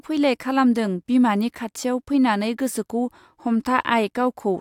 फैलाय खालामदों बिमानि खाथियाव फैनानै गोसोखौ हमथा आइ गावखौ